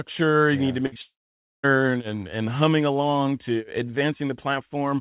you yeah. need to make sure modern and, and humming along to advancing the platform